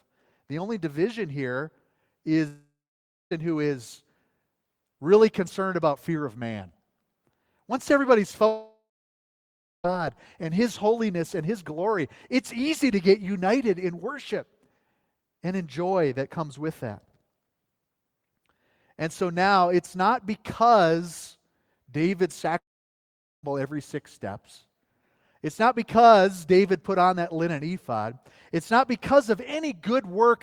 The only division here is who is really concerned about fear of man. Once everybody's focused God and his holiness and his glory, it's easy to get united in worship and in joy that comes with that. And so now it's not because David sacrificed animal every six steps. It's not because David put on that linen ephod. It's not because of any good work